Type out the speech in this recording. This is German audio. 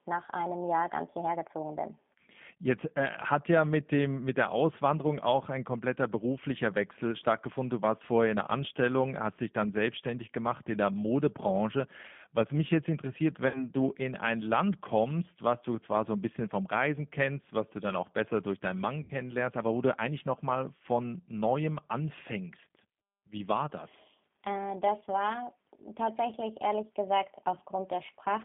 nach einem Jahr ganz hierher gezogen bin. Jetzt äh, hat ja mit dem mit der Auswanderung auch ein kompletter beruflicher Wechsel stattgefunden. Du warst vorher in der Anstellung, hast dich dann selbstständig gemacht in der Modebranche. Was mich jetzt interessiert, wenn du in ein Land kommst, was du zwar so ein bisschen vom Reisen kennst, was du dann auch besser durch deinen Mann kennenlernst, aber wo du eigentlich noch mal von neuem anfängst. Wie war das? Äh, das war tatsächlich ehrlich gesagt aufgrund der